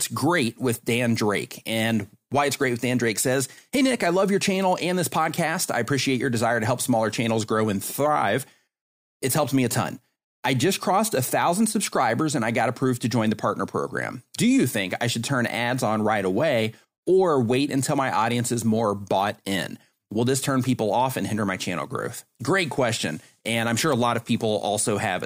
Great with Dan Drake. And Why It's Great with Dan Drake says, Hey, Nick, I love your channel and this podcast. I appreciate your desire to help smaller channels grow and thrive. It's helped me a ton. I just crossed a thousand subscribers and I got approved to join the partner program. Do you think I should turn ads on right away or wait until my audience is more bought in? Will this turn people off and hinder my channel growth? Great question. And I'm sure a lot of people also have a